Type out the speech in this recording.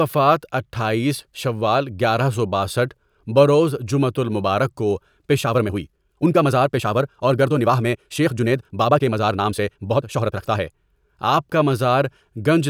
وفات اٹھایس شوال گیارہ سو باسٹھ بروزجمعۃالمبارک کو پشاور میں ہوئی ان کا مزار پشاور اور گردو نواح میں شیخ جنید بابا کے مزار نام سے بہت شہرت رکھتا ہے آپ کا مزار گنج